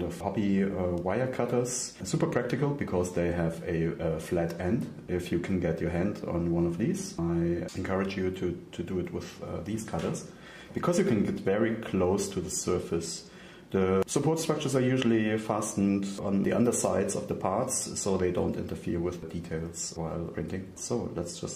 of hobby uh, wire cutters. Super practical because they have a, a, flat end if you can get your hand on one of these. I encourage you to, to do it with uh, these cutters because you can get very close to the surface. The support structures are usually fastened on the undersides of the parts so they don't interfere with the details while printing. So let's just